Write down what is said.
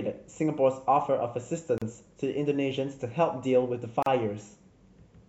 Singapore's offer of assistance to the Indonesians to help deal with the fires